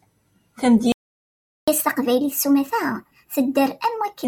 Tamedyazt taqbaylit sumata tedder am waken